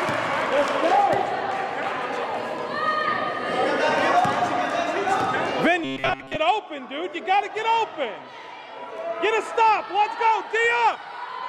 get open, dude. You got to get open. Get a stop. Let's go. D up.